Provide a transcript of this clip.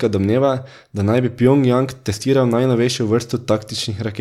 domneva, da naj bi Pjongjang testiral najnovejšo vrsto taktičnih